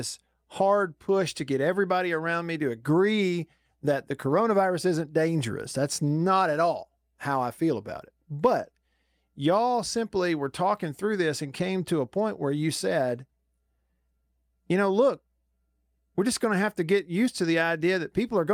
this hard push to get everybody around me to agree that the coronavirus isn't dangerous. That's not at all how I feel about it. But y'all simply were talking through this and came to a point where you said, you know, look, we're just going to have to get used to the idea that people are going